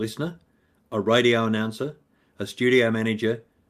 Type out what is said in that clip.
listener, a radio announcer, a studio manager,